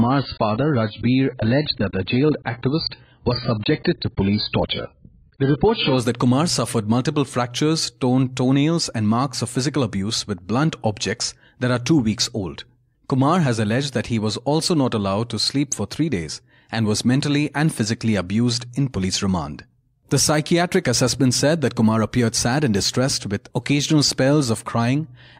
Kumar's father, Rajbir, alleged that the jailed activist was subjected to police torture. The report shows that Kumar suffered multiple fractures, torn toenails, and marks of physical abuse with blunt objects that are two weeks old. Kumar has alleged that he was also not allowed to sleep for three days and was mentally and physically abused in police remand. The psychiatric assessment said that Kumar appeared sad and distressed with occasional spells of crying